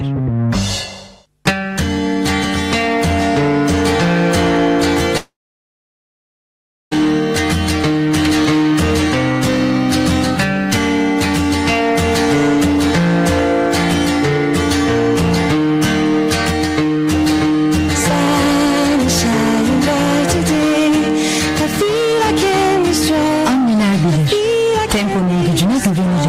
Anneler bilir. Temponun gücüne güvenilir.